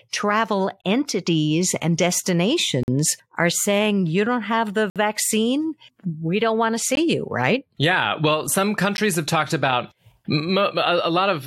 travel entities and destinations are saying you don't have the vaccine. We don't want to see you, right? Yeah. Well, some countries have talked about a lot of